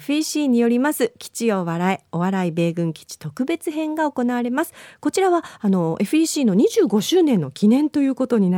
FEC によります基地を笑いお笑い米軍基地特別編が行われますこちらはあの FEC の25周年の記念ということにな